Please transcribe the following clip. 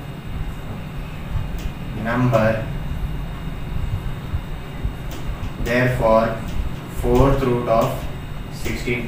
number therefore fourth root of 16